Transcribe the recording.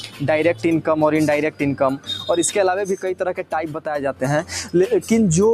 direct income और indirect income और इसके अलावा भी कई तरह के टाइप बताए जाते हैं लेकिन जो